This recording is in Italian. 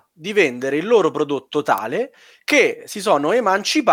di vendere il loro prodotto tale che si sono emancipati